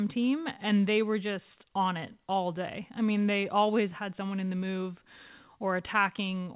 team, and they were just on it all day. I mean, they always had someone in the move or attacking